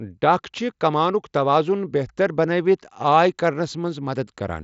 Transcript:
ڈکھ چھِ کمانُک توازُن بہتر بنٲوِتھ آے کرنس منٛز مدد کران۔